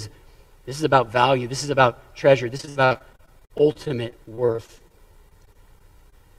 this is about value, this is about treasure, this is about ultimate worth.